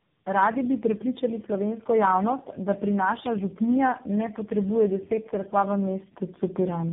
Radi bi prepričali slovensko javnost, da piranska župnija ne potrebuje deset cerkva v mestecu Piran.